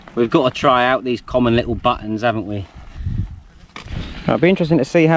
We've got to try out these common little buttons, haven't we? It'll be interesting to see how